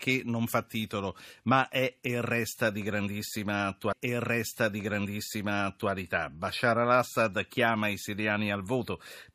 che non fa titolo ma è e resta di grandissima attualità. Bashar al-Assad chiama i siriani al voto